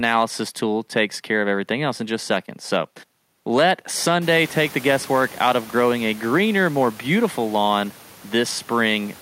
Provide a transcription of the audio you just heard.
analysis tool takes care of everything else in just seconds. So let Sunday take the guesswork out of growing a greener, more beautiful lawn this spring.